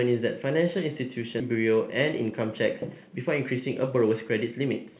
is that financial institutions bureau and income checks before increasing a borrower's credit's limits